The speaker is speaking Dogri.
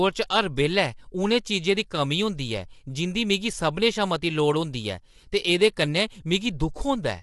च हर बेल्लै उ'नें चीजें दी कमी होंदी ऐ जिंʼदी मिगी सभनें शा मती लोड़ होंदी ऐ ते एह्दे कन्नै मिगी दुख होंदा ऐ।